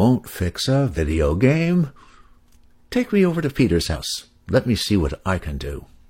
won't fix a video game. Take me over to Peter's house. Let me see what I can do.